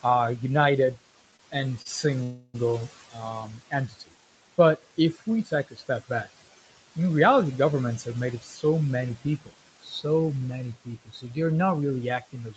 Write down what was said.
uh, united and single um, entity. But if we take a step back, in reality, governments are made of so many people, so many people. So they're not really acting as one all the time.